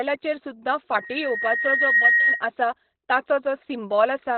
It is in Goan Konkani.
मोबायलाचेर सुद्दां फाटीं येवपाचो जो बटन आसा ताचो जो सिम्बॉल आसा.